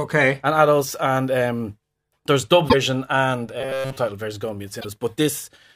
okay. and adults, and um, there's dub version and uh, subtitle version going to be in cinemas, but this